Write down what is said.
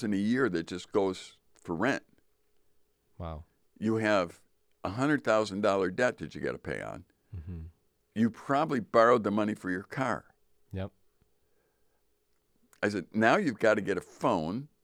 a year that just goes for rent. Wow. You have a $100,000 debt that you got to pay on. Mm-hmm. You probably borrowed the money for your car. Yep. I said, now you've got to get a phone,